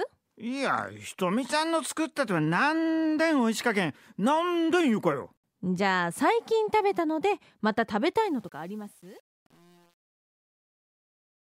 いやひとみちゃんの作ったとはなんでんおいしかけんなんでんうかよじゃあ最近食べたのでまた食べたいのとかありますうんあ